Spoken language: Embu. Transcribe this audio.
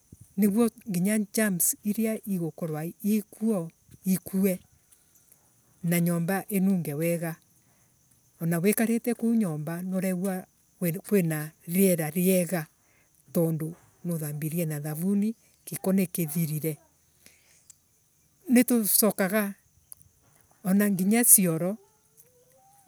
Niguo nginya germs iria igukurwa ciekwa ikue na nyomba inunge wega. Ana wikarite kuu nyumba niuregua kwina riera riega tondu niuthambirie nathamuni. giko nikithirire. Nitucokaga ana nginya cioro